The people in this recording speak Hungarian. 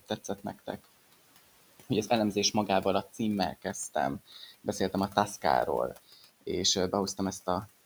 tetszett nektek. Hogy az elemzés magával a címmel kezdtem, beszéltem a Taskáról, és behoztam ezt a